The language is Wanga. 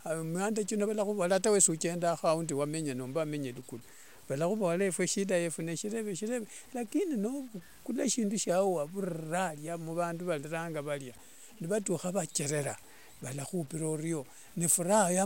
kata ewesi ochendakho nomba wamenga elukulu valakhuvorera efwe ishida yetu ni shireve lakini novukula shindu shiao wavurira aria mu vandu vauriranga varia nivatukha nivacherera vala khuvoraa orio nifura ya